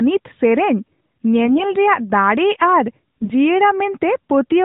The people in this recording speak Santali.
ᱛᱷᱟᱹᱱᱤᱛ ᱥᱮᱨᱮᱧ ᱧᱮᱱᱮᱞ ᱨᱮᱭᱟᱜ ᱫᱟᱲᱮ ᱟᱨ ᱡᱤᱭᱟᱹᱲᱟ ᱢᱮᱱᱛᱮ ᱯᱟᱹᱛᱭᱟᱹᱣ